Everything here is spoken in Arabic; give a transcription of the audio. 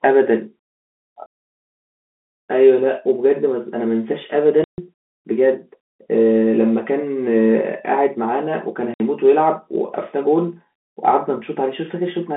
ابدا ايوه لا وبجد ما- انا ما انساش ابدا بجد آه لما كان آه قاعد معانا وكان هيموت ويلعب وقفنا جون وقعدنا نشوط عليه شوف فاكر شوطنا